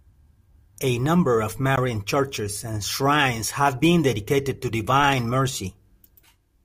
A number of Marian churches and shrines have been dedicated to Divine Mercy.